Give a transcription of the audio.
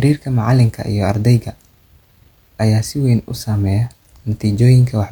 Xiriirka macalinka iyo ardayga ayaa si weyn u saameeya natiijooyinka